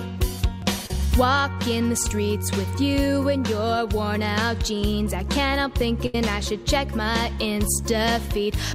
Walk in the streets with you and your worn out jeans. I can't help thinking I should check my Insta feed.